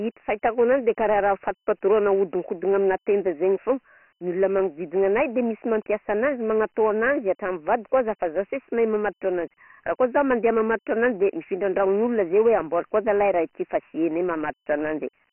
fahit- fahitako ananjy de karaha raha fato-patoragna ahondikondigna amina tenda zaigny foana, ny olona magnodidigna anahy de misy mampiasa ananzy magnatao ananzy hatramin'ny vadiko aza fa zaho si sy mahay mamatotra ananjy, raha koà zah mandeh mamatotra ananjy de mifindra an-dragnon'ol ze hoe amboary koà zalahy raha ty fa sy hainay mamatotra ananjy.